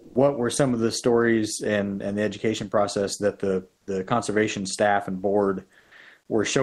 what were some of the stories and and the education process that the the conservation staff and board we're showing